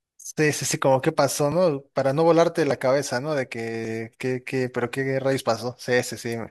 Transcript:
sí, sí, sí, como que pasó, ¿no? Para no volarte la cabeza, ¿no? De que, que, que, pero qué rayos pasó. Sí, sí, sí,